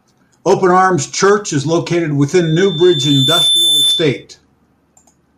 Open Arms Church is located within Newbridge Industrial Estate.